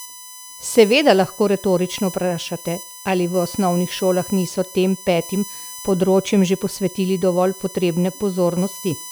Seveda lahko retorično vprašate, ali v osnovnih šolah niso tem petim področjem že posvetili dovolj potrebne pozornosti?